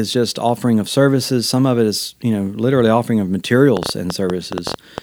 just offering of services. Some of it is, you know, literally offering of materials and services.